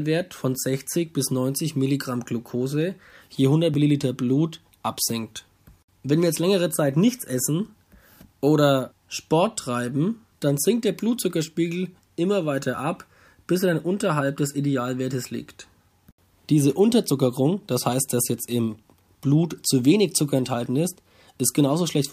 von 60 bis 90 Milligramm Glucose je 100 Milliliter Blut absinkt. Wenn wir jetzt längere Zeit nichts essen oder Sport treiben, dann sinkt der Blutzuckerspiegel immer weiter ab, bis er dann unterhalb des Idealwertes liegt. Diese Unterzuckerung, das heißt, dass jetzt im Blut zu wenig Zucker enthalten ist, ist genauso schlecht für